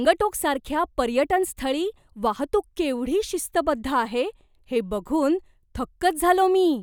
गंगटोकसारख्या पर्यटन स्थळी वाहतूक केवढी शिस्तबद्ध आहे हे बघून थक्कच झालो मी.